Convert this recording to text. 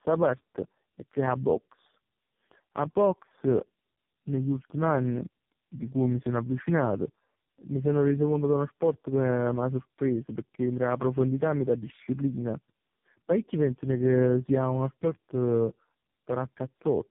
sta parte e che è 'a boxe. 'A boxe negli ultimi anni in cui mi sono avvicinato, mi sono reso conto che è nu sport che m' 'a sorpreso perchè mi da 'a profondità e mi da disciplina. Parecchi pensano che sia nu sport p' da a cazzott.